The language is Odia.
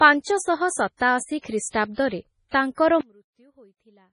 ପାଞ୍ଚଶହ ସତାଅଶୀ ଖ୍ରୀଷ୍ଟାବ୍ଦରେ, ତାଙ୍କର ମୃତ୍ୟୁ ହୋଇଥିଲା ।